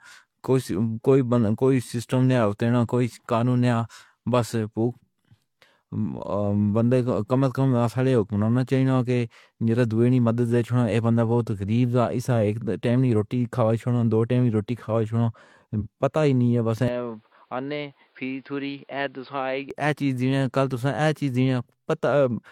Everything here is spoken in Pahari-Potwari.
کوئی کوئی بن۔ کوئی سسٹم نہیں ہُندا۔ نہ کوئی قانون ہے بس اوہ۔ بندہ کم توں کم حُکمرانی چاہیدا اے کہ جو دنیا وچ مدد دے، اِک بندہ بہت غریب سا اِک وقت روٹی کھاوے تاں وقت روٹی کھاوے۔ پتہ ہی نہیں ہے بس اَنھی فِرے تھوڑی اَیڈ تاں ہائے جی کل تُوں سی جینا پتہ